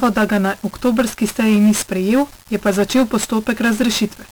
zavoda ga na oktobrski seji ni sprejel, je pa začel postopek razrešitve.